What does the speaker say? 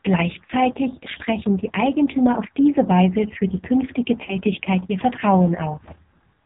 Gleichzeitig sprechen die Eigentümer auf diese Weise für die künftige Tätigkeit ihr Vertrauen aus.